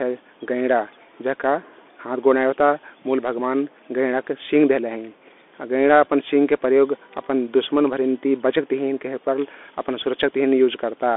हे गैंडा । हाँथ गोड नाइ रहता मुल भगमान गैंडा ओहके सिंघ देहहले हइ । गैंडा अपन सिंघके प्रयोग अपन दुश्मन भरिनति बचेक तहिन केहेक परल अपन सुरक्षक तहिन युज कर्ता